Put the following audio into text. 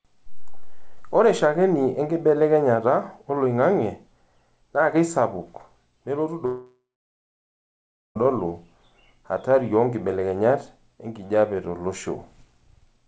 Ore shakeni enkibelekenyata oloingange naa keisapuk neloito eitodolu atahri oo nkibelekenyat enkijiepe tolosho.